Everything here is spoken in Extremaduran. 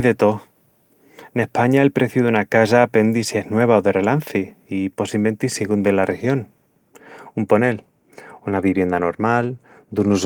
de tó... N'España, el preciu duna casa pendi si es nueva o de relanci i, possimenti, sigún dela región... Un ponel, una vivienda normal, dunus